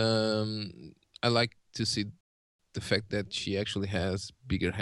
Um, I like to see the fact that she actually has bigger